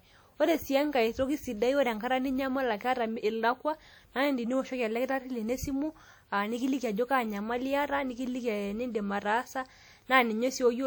Ore sii enkae toki sidai ore enkata ninyamal ake hata ilakwa naa tiniwoshoki ele kitarri lino esimu nikiliki ajo kaanyamali iyata nikiliki enindim ataasa naa ninye sii oyiolo